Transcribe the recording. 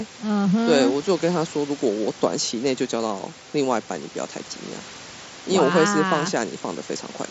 嗯，哼，对我就跟他说，如果我短期内就交到另外一半，你不要太惊讶，因为我会是放下你放的非常快